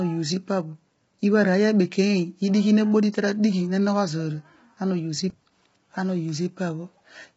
o use pa bho ibha arouy abekeeny idighi na bodii tu noghooy ra ddighi ne zour obho pana ose ipa tho,